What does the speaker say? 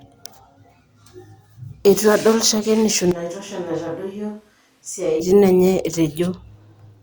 'Etu aldol shakenisho naitosha naitadoyio siatin enye''etejo.